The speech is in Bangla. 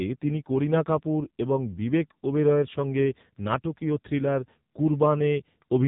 তিনি করিনা কাপুর এবং বিবেক ওবেরয়ের সঙ্গে, নাটকীয় থ্রিলার ‘কুরবানে’